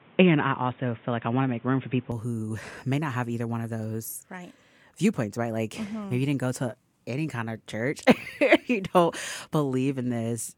and i also feel like i want to make room for people who may not have either one of those right viewpoints right like mm-hmm. maybe you didn't go to any kind of church you don't believe in this